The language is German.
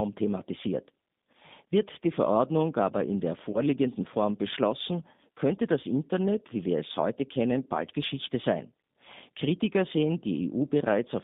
thematisiert. Wird die Verordnung aber in der vorliegenden Form beschlossen, könnte das Internet, wie wir es heute kennen, bald Geschichte sein. Kritiker sehen die EU bereits auf